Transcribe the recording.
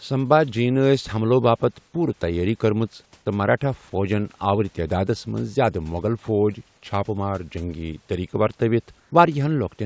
سمبھا جِین ٲسۍ حملوٚ باپتھ پوٗرِ تیٲری کٕرمٕژ تہٕ مراٹھا فوجن آوۄر تادادس منز زِیادٕ موٚغل فوج چھاپہٕ مار جنگی طریقہٕ ورتٲوِتھ وارِیاہن لوٚکٹین